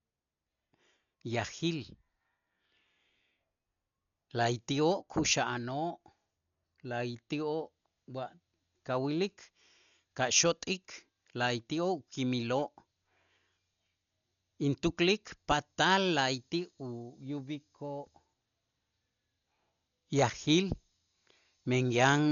yajil, la'ayti'oo' kuxa'anoo', la'ayti'oo' wa kawilik kaxot'ik la'ayti'oo' ukimiloo' intuklik patal la'ayti' uyub'ikoo' yajil, men yan